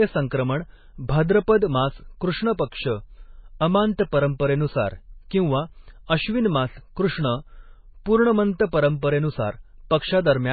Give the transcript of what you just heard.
संक्रमण भाद्रपद मास कृष्ण पक्ष अमांत परंपरेनुसार किंवा अश्विन मास कृष्णा पूर्णमंत परंपरेनुसार पक्षादरम्यान